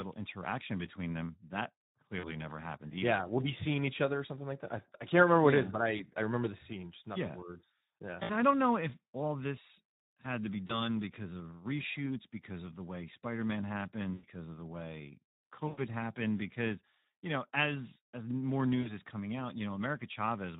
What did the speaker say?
little interaction between them that clearly never happened. Either. Yeah, we'll be seeing each other or something like that. I, I can't remember what yeah. it is, but I I remember the scene, just not yeah. the word. Yeah, and I don't know if all this had to be done because of reshoots, because of the way Spider Man happened, because of the way COVID happened, because you know, as as more news is coming out, you know, America Chavez